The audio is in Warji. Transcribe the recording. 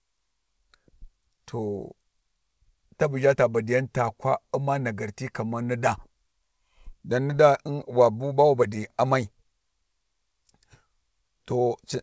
to tabu ʒha badiyan ta kwa u'ma nagarti kaman ni daa, dan ni daa um wabu ba wu badiyi amai to ci